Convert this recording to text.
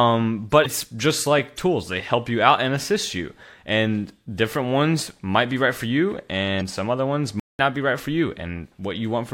Um, but it's just like tools, they help you out and assist you. And different ones might be right for you, and some other ones not be right for you and what you want for